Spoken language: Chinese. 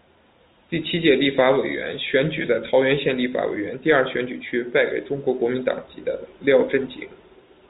第七届立法委员选举在桃园县立法委员第二选举区败给中国国民党籍的廖正井。